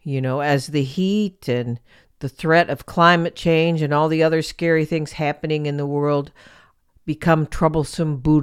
you know, as the heat and the threat of climate change and all the other scary things happening in the world become troublesome Buddhas